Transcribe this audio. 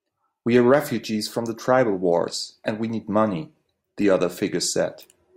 "We're refugees from the tribal wars, and we need money," the other figure said.